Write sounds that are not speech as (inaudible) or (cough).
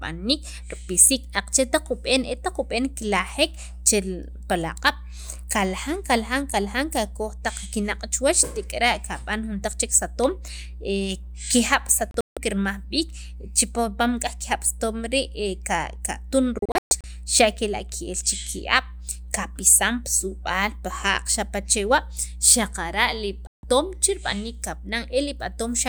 rib'aniik, ripisiik aqache' taq ub'een e taq ub'en kilajek che pa la q'ab' kalajan kalajan kalajan kakoj taq kinaq' chu wach (noise) tek'ara' kab'an nik'yaj chek satoom, kijab' satoom kirmaj b'iik chipaam nik'yaj kijab' satom rii' ka qatun riwach xa' kela' ke' ki'ab' qapisan pi sub'aal, pi ja'q xapa' chewa' xaqara' li b'atoom che rib'aniik kab'anan el li b'atoom